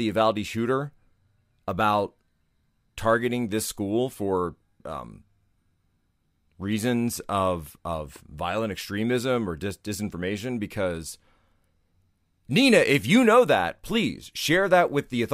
the Uvalde shooter about targeting this school for um, reasons of of violent extremism or dis- disinformation? Because Nina, if you know that, please share that with the